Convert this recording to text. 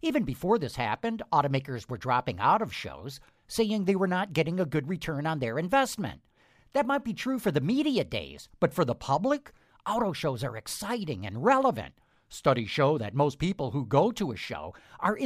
Even before this happened, automakers were dropping out of shows, saying they were not getting a good return on their investment. That might be true for the media days, but for the public, auto shows are exciting and relevant. Studies show that most people who go to a show are in